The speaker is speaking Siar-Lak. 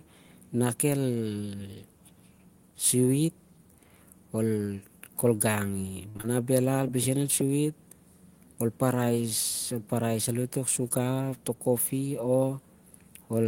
on ap ol gang